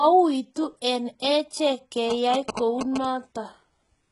mawiitu eng achek keyay kunoto